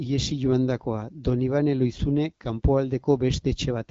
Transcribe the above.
ihesi joandakoa, Donibane Lohizune kanpoaldeko beste etxe batean...